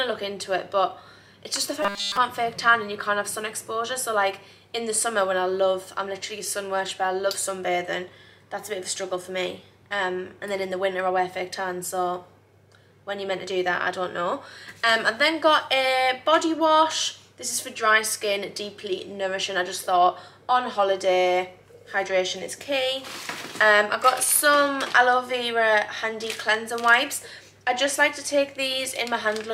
going to look into it, but it's just the fact you can't fake tan and you can't have sun exposure. So like in the summer when I love, I'm literally a sun worshipper, I love sunbathing, that's a bit of a struggle for me. Um, and then in the winter I wear fake tan, so when you meant to do that, I don't know. Um, I then got a body wash. This is for dry skin, deeply nourishing. I just thought on holiday, hydration is key. Um, I got some aloe vera handy cleanser wipes. I just like to take these in my hand